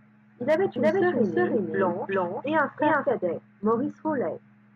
Il avait une sœur aînée, Blanche, et un frère cadet, Maurice Rowley.